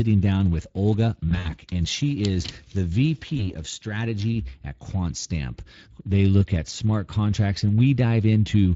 sitting down with Olga Mack, and she is the VP of Strategy at QuantStamp. They look at smart contracts, and we dive into